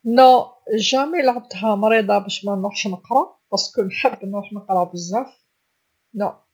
لا، جامي لعبتها مريضه باش منروحش نقرا خاطرش نحب نروح نقرا بزاف، لا